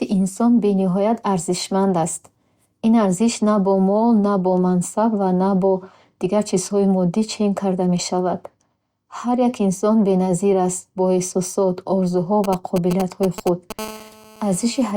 инсон бениҳоят арзишманд аст. Ин арзиш на бо мол, на бо мансаб ва на бо дигар чизҳои моддӣ чен карда мешавад. Ҳар як инсон беназир аст, бо эҳсосот, орзуҳо ва қобилиятҳои худ. Арзиши